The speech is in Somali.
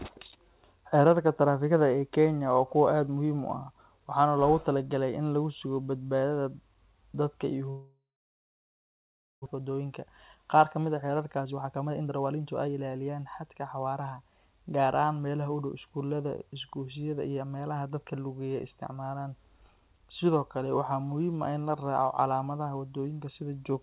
Xeerarka trafikada ee Kenya waa kuwo aad muhiim u ah, waxaana loogu talagalay in lagu sugo badbaadada dadka iyo waddooyinka. Qaar kamid ah xeerarkaasi waxaa ka mid ah in darawaliintu ay ilaaliyaan xadka xawaaraha, gaar ahaan meelaha u dhow iskuulada, isgoysyada, iyo meelaha dadka lugeeya ay isticmaalaan. Sidoo kale, waxaa muhiim ah in la raaco calaamadaha waddooyinka sida